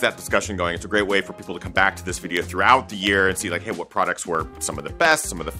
that discussion going. It's a great way for people to come back to this video throughout the year and see like, hey, what products were some of the best, some of the